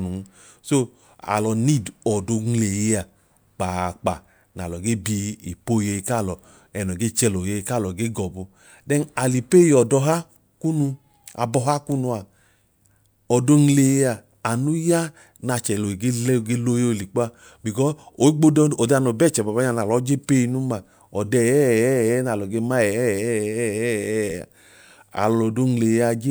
kunun so alọ need ọdoo nwuleyi a kpaakpa nalọ gee bi ipoyeyi k'alọ ẹnoo ge chẹ l'oyeyi k'alọ ge gọbu then alipeyi yọdọha kunu abọha kunua ọdo nwuleyia anu ya na chohile ge yọ ge l'oyeyi olikpoabecause ohigbo dia ọda noo bẹẹchẹ baabanya nalọ iji pẹyinun ma ọda ẹyẹẹyẹẹyi n'alọ ge ma ẹyẹẹyẹẹyẹẹyẹẹi a alọdo nwuleyi a je